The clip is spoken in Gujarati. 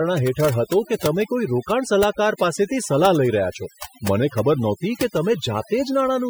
ધારણા હેઠળ હતો કે તમે કોઈ રોકાણ સલાહકાર પાસેથી સલાહ લઈ રહ્યા છો, મને ખબર નહોતી કે તમે જાતે જ નાણાંનું